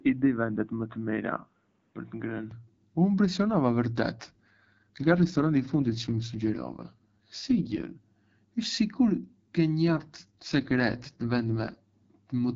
i di vendet më të mira për të ngrënë... u impresionova vërtet nga restoranti i fundit çë më sugjerove. Si i gjen? Është sikur ke një hartë sekrete të vendeve më